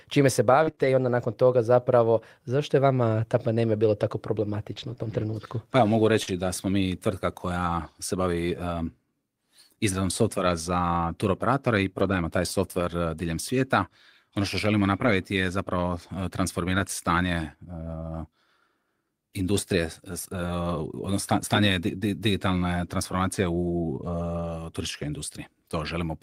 čime se bavite i onda nakon toga zapravo zašto je vama ta pandemija bilo tako problematično u tom trenutku? Pa ja mogu reći da smo mi tvrtka koja se bavi um, izradom softvera za tur operatore i prodajemo taj softver uh, diljem svijeta. Ono što želimo napraviti je zapravo uh, transformirati stanje industrije, e, odnosno stanje digitalne transformacije u e, turističkoj industriji. To želimo